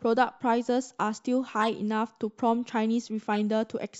product prices are still high enough to prompt Chinese refiner to